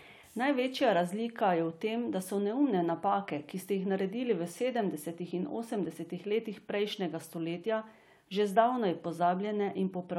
Največja razlika je v tem, da so neumne napake, ki ste jih naredili v sedemdesetih in osemdesetih letih prejšnjega stoletja, že zdavnaj pozabljene in